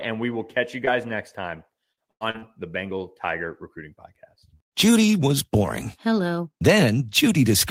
and we will catch you guys next time on the Bengal Tiger Recruiting Podcast. Judy was boring. Hello. Then Judy